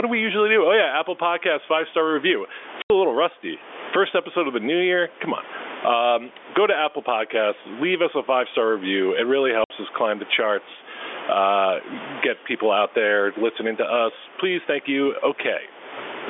do we usually do? Oh yeah, Apple Podcast five star review. I feel a little rusty. First episode of the new year. Come on. Um, go to Apple Podcasts, leave us a five star review. It really helps us climb the charts, uh, get people out there listening to us. Please, thank you. Okay.